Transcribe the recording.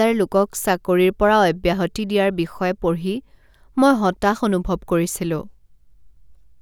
লোকক চাকৰিৰ পৰা অব্যাহতি দিয়াৰ বিষয়ে পঢ়ি মই হতাশ অনুভৱ কৰিছিলোঁ